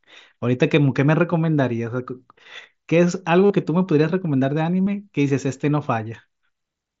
Ahorita, ¿qué, qué me recomendarías? O sea, ¿Qué es algo que tú me podrías recomendar de anime que dices, este no falla?